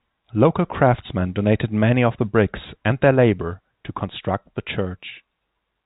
Local craftsmen donated many of the bricks and their labor to construct the church.